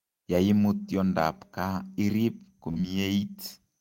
Yeimut tiondab ab gaa irib kumieit